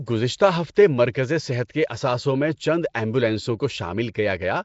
گزشتہ ہفتے مرکزِ صحت کے اثاثوں میں چند ایمبولینسوں کو شامل کیا گیا